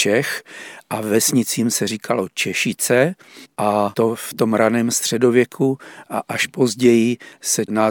Čech, a vesnicím se říkalo Češice a to v tom raném středověku a až později se název